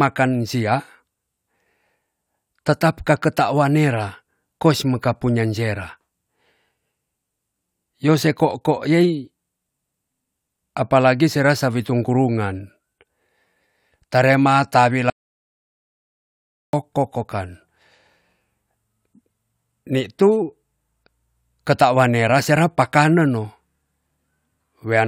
makan sia tetap keke takwan nera kos mekan punya sera. yose ko'ko yaai apalagi serasa witung kurungan tarema tawilako koko kokan ni tu ketawan sera pakenan no wean